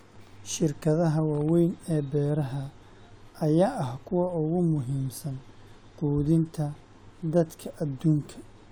Shirkadaha waaweyn ee beeraha ayaa ah kuwa ugu muhiimsan quudinta dadka adduunka.